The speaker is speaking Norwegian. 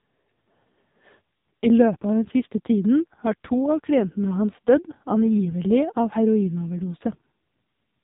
I løpet av den siste tiden har to av klientene hans dødd, angivelig av heroinoverdose.